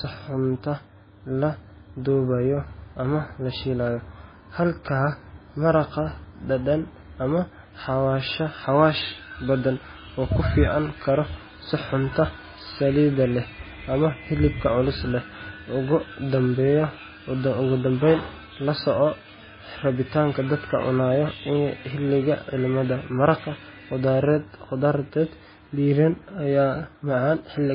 suxuunta la dubay ama la shiilay, halka maraq dhanaan ama xawaash badan uu ka fiicnaan karo saxuunta saliidda leh ama hilibka culus leh. Ugu dambeyn, la soco rabitaanka dadka cunaya iyo xilliga cimilada maraq khudradeed diiran ayaa ka macaan xilliga